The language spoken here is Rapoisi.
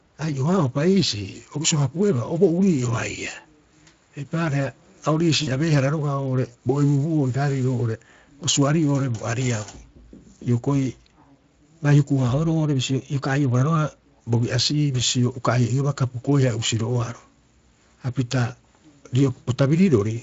Aio- haa'upa iisii, o bisio hapueba o bo urii'o haia, eipaareha. a ori ii'si abee- hara roga'a oo'ore bo ebubuu oiraarei oo'ore bo suari'oo oo'ore bo ariabuu. Hioko'i bai huku- haa'oeroo bisio ioka ai'obohara roga'a bogi'asi'ii bisio uka ai'o'iobaa kapuko'oi haia usiro'oaro. Hapita rio bo tabirirori